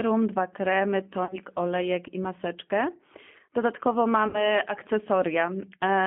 dwa kremy, tonik, olejek i maseczkę. Dodatkowo mamy akcesoria.